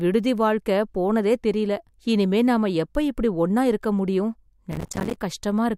விடுதி வாழ்க்கை போனதே தெரில. இனிமே நாம எப்ப இப்படி ஒண்ணா இருக்க முடியும்? நினைச்சாலே கஷ்டமா